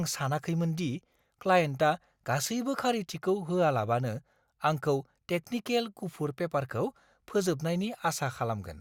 सानाखैमोनदि क्लायेन्टआ गासैबो खारिथिखौ होआलाबानो आंखौ टेकनिकेल गुफुर पेपारखौ फोजोबनायनि आसा खालामगोन।